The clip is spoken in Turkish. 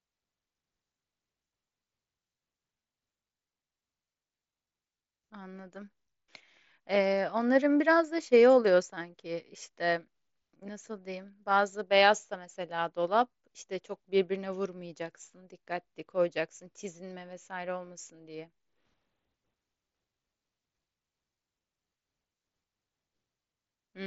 anladım. Ee, onların biraz da şeyi oluyor sanki işte nasıl diyeyim bazı beyazsa mesela dolap işte çok birbirine vurmayacaksın dikkatli koyacaksın çizilme vesaire olmasın diye.